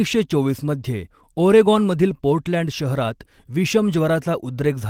चोवीस मध्ये ओरेगॉनमधील पोर्टलँड, शहरात विषमज्वराचा उद्रेक